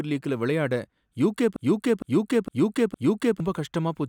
லீக்ல விளையாட UK work ரொம்ப கஷ்டமா